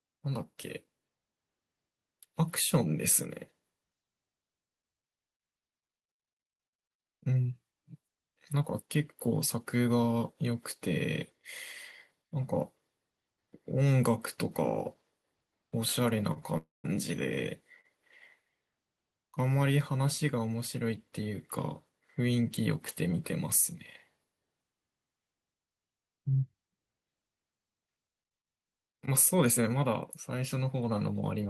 なんだっけ。アクションですね。うん。なんか結構作が良くて、なんか音楽とかおしゃれな感じで、あんまり話が面白いっていうか、雰囲気良くて見てますね。うんまあそうですね。まだ最初の方なのもありま